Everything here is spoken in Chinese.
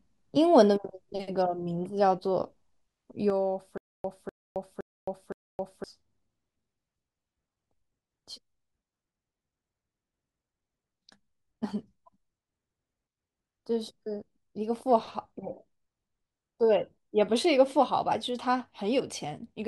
英文的那个名字叫做《Your 就是一个富豪。对，也不是一个富豪吧，就是他很有钱，一